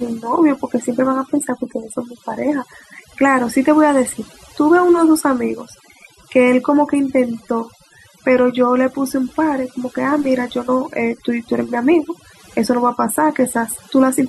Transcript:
un novio, porque siempre van a pensar que ustedes son mi pareja. Claro, sí te voy a decir, tuve a uno de sus amigos que él como que intentó, pero yo le puse un par, como que, ah, mira, yo no, eh, tú, tú eres mi amigo, eso no va a pasar, quizás tú lo has